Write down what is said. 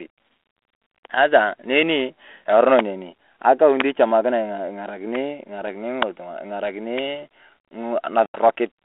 Asaa neni erono neno. Akaunti echamakina ing’arakini ng’itung’a, ng’arakini nasorokit.